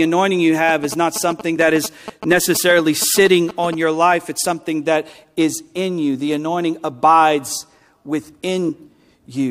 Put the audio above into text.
anointing you have is not something that is necessarily sitting on your life, it's something that is in you. The anointing abides within you.